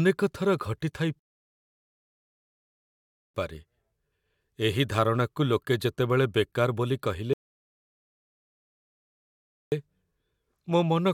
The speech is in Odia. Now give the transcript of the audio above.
ଅନେକ ଥର ଘଟିଥାଇପାରେ ଏହି ଧାରଣାକୁ ଲୋକେ ଯେତେବେଳେ ବେକାର ବୋଲି କହିଲେ, ମୋ ମନ